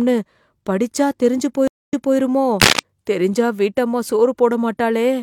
படிச்சா தெரிஞ்சு போயிருமோ? தெரிஞ்சா வீட்டம்மா சோறு போட மாட்டாளே.